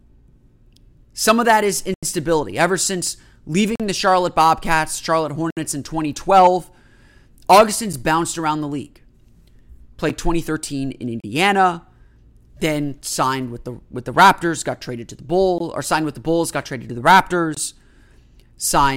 Some of that is instability. Ever since leaving the Charlotte Bobcats, Charlotte Hornets in 2012. Augustin's bounced around the league. Played 2013 in Indiana, then signed with the with the Raptors, got traded to the Bulls, or signed with the Bulls, got traded to the Raptors, signed